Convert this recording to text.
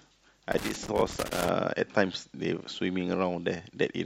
I did saw uh at times they swimming around there that